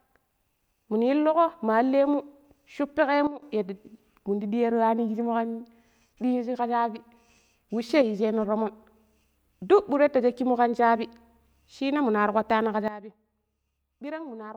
minu illuƙo ma alemu shupiƙemu yadda minda diyan ta ywani kijinmo ƙan ɗiji ƙa shaabi weshe yijeno tomon duk ɓure ti shaakimu ƙan shaabi shina minari kapattani ƙa shaabim ɓirang minari